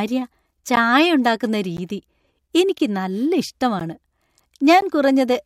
ഭാര്യ ചായ ഉണ്ടാക്കുന്ന രീതി എനിക്ക് നല്ല ഇഷ്ടമാണ് , ഞാൻ കുറഞ്ഞത്